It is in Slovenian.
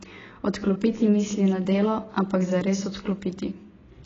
Odklopiti misli na delo, ampak zares odklopiti.